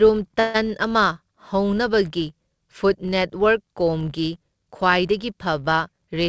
ꯇꯟ ꯑꯃ ꯍꯧꯅꯕꯒꯤ ꯐꯨꯗꯅꯦꯠꯋꯥꯔꯛꯀꯣꯝꯒꯤ ꯈ꯭ꯋꯥꯏꯗꯒꯤ ꯐꯕ